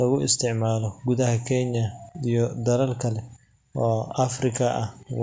lagu isticmaalo gudaha Kenya iyo dalal kale oo Afrika ah